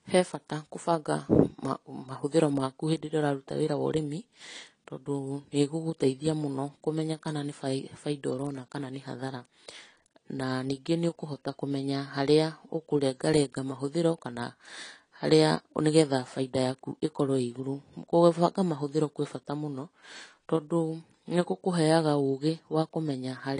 He bata gũbanga mahũthĩro maku hindĩ ĩrĩa ũrarũta wĩra wa ũrĩmi tondũ nĩ ĩgũgũteithia mũno kũmenya kana nĩ bainda ũrona kana nĩ hathara na ningĩ nĩũkũhota kũmenya harĩa ũkũrenga renga mahũthĩro kana harĩa, nĩgetha bainda yaku ikorwo ĩiguru mũno, gũbanga mahũthĩro kwĩ bata mũno tondũ nĩgũkũheaga ũgĩ wa kũmenya harĩa